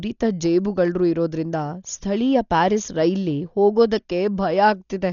ನುರಿತ ಜೇಬುಗಳ್ರು ಇರೋದ್ರಿಂದ ಸ್ಥಳೀಯ ಪ್ಯಾರಿಸ್ ರೈಲ್ಲಿ ಹೋಗೋದಕ್ಕೆ ಭಯ ಆಗ್ತಿದೆ.